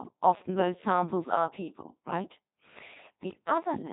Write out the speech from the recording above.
well, often those samples are people, right? The other